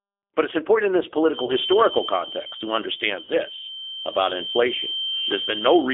But it's important in this political historical context to understand this about inflation. There's been no